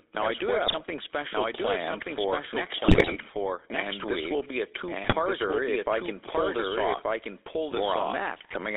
as well. Now, I do have something special planned for next week, and this will be a two parter if I can pull this off. More on that coming